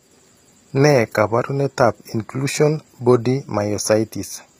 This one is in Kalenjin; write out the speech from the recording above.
Ne kaabarunetap Inclusion body myositis.